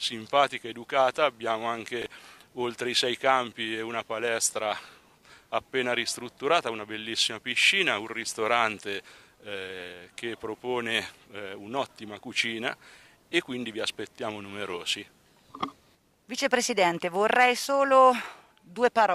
simpatica, educata. Abbiamo anche oltre i sei campi e una palestra appena ristrutturata, una bellissima piscina, un ristorante eh, che propone eh, un'ottima cucina e quindi vi aspettiamo numerosi. Vicepresidente, vorrei solo due